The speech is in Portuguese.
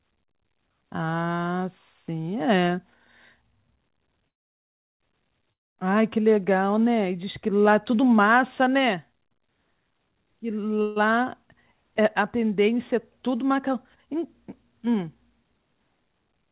Ah, sim, é. Ai, que legal, né? E diz que lá é tudo massa, né? E lá é, a tendência é tudo macarrão. Hum,